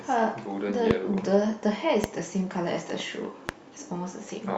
her the the the hair is the same colour as the shoe is almost the same